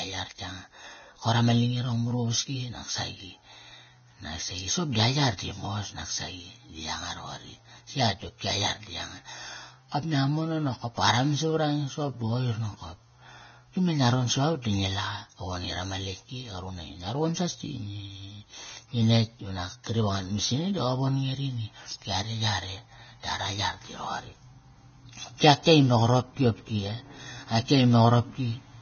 a yar yanga. Koir ama ling i rong mar uvaski nak saqi. Nak saqi soqop di a yar di mos nak saqi. Di yanga roqori Si ak di opki a yar di yanga. Kop ngia mono nokop pa qa raman savarange. Soqop di qoir nokop. Ki me ngia ron savavat di ngi laqa. Ka von nge rama letk ki, qa ruqun nange i ngia ruqun sasi Ngi netk unak kari va ngat mas ini di qa von nge rini. Opki are yare, di ara yar di roqori Ki ak kai me qaropki e? Ak kai me qaropki.